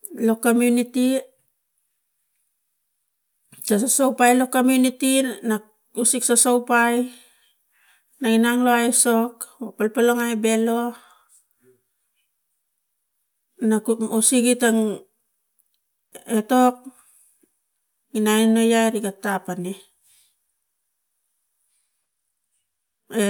Lo community ta sosopai lo community na usik soso upai, na i inang lo aisok palpal langai belo na usege tang etok ina aino ia iga tap ane a